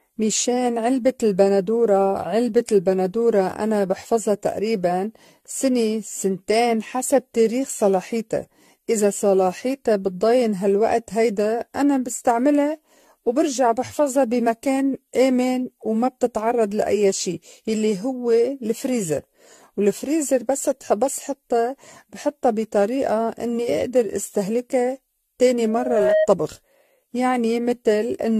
مِشان علبة البندورة علبة البندورة أنا بِحفظا تئريباً سنة سنتين حسب تاريخ صلاحيتا إذا صلاحيتا بتضاين هالوئت هيدا أنا بستعملا وبرجع بحفظا بي مكان آمن وما بتتعرّض لأيّا شي يلّي هوّ الفريزَر والفريزَر بس تح- بس حطّا بحطّا بي طريئة إنّي إئدِر إستهلكا تاني مرّة للطّبخ. يعني متل إنّو